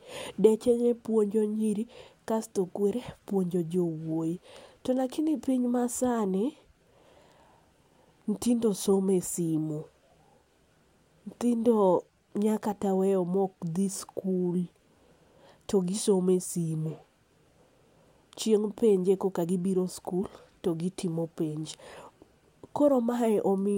Deche ne puonjo nyiri kasto kwere puonjo jowuoyi to lakini piny ma sani nyithindo somo e simo ,nyithindo nya kata weyo ma ok dhi skul to gi somo e simo chieng penj e koka gi biro skul to gi timo penj koro mae